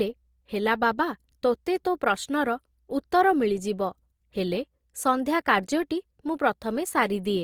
ହେଲା ବାବା, ତୋତେ ତୋ ପ୍ରଶ୍ନର ଉତ୍ତର ମିଳିଯିବ, ହେଲେ ସଂନ୍ଧ୍ୟା କାର୍ଯ୍ୟଟି ମୁଁ ପ୍ରଥମେ ସାରିଦିଏ।